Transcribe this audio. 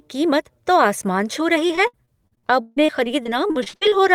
कीमत तो आसमान छू रही है। अब उन्हें खरीदना मुश्किल हो